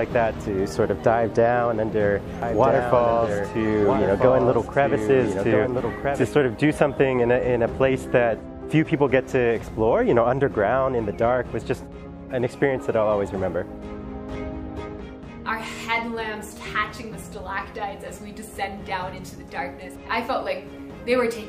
like that, to sort of dive down under waterfalls, to you know go in little crevices, to to sort of do something in a, in a place that few people get to explore. You know, underground in the dark was just an experience that I'll always remember. Our headlamps catching the stalactites as we descend down into the darkness. I felt like they were taking